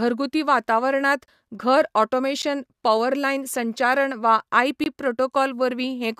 घरगुती वातावरणांत, घर ऑटोमेशन पॉवरलायन संचारण वा आयपी प्रोटोकॉल वरवीं हें